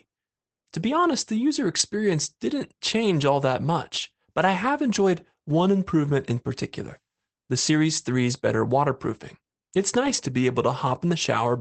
To be honest, the user experience didn't change all that much, but I have enjoyed one improvement in particular the Series 3's better waterproofing. It's nice to be able to hop in the shower